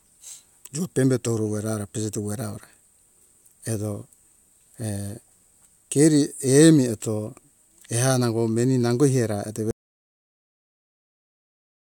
do tembe toru wera ara pejeto uwera aura eto err keri emi eto eha nango ihera eto weto hana